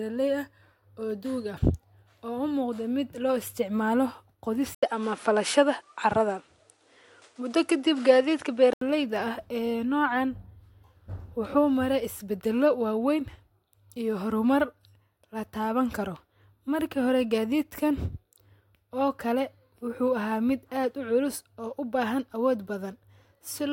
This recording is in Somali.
beeralay aah oo duug aah oo u muqdo mid loo isticmalo qodhista ama falashadha caradha. Mudo kadib gadhiita beeralayda aah ee nocaan wuxu mare isbadalo wa weyn iyo hormaar latawani karo. Marki hore gaadidkan oo kale wuxu aha mid aad u culus oo ubahan awood badhan si